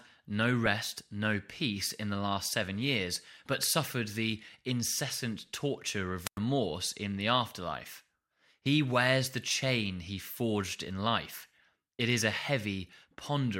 no rest, no peace in the last seven years, but suffered the incessant torture of remorse in the afterlife. He wears the chain he forged in life, it is a heavy, ponderous